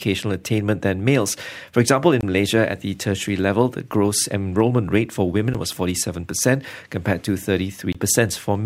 educational attainment than males. For example, in Malaysia at the tertiary level, the gross enrollment rate for women was 47% compared to 33% for